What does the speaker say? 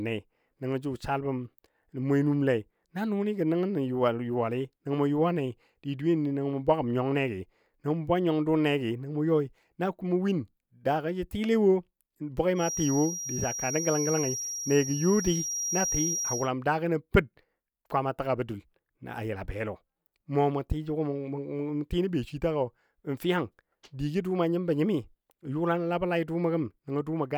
bənnei nəngɔ jʊ salbəm mwe num lei na nʊnɨ ga nəngən yuwal nəngɔ mʊ yuwa nəi nəngɔ mʊ bwa gəm nyɔng negi nəngɔ mʊ bwa nyɔng dʊn negi di nəngɔ mu yɔi kumo win daagɔ jə tɨle wo, bʊgema tɨ wo disa kaa nə gələng gələngi nəgɔ yo di na tɨ a wulam daago per kwama təgabədul a yəla be, mɔ mʊ tɨ beswita n fyang digɔ dʊʊmɔ nyimbɔ nyimi yʊlanɔ a labə lai dʊʊmo gən nəngɔ dʊʊmo